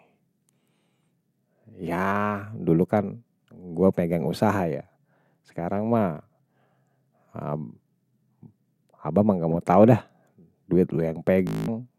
ya dulu kan gue pegang usaha ya, sekarang mah abah nggak mau tau dah, duit lo yang pegang,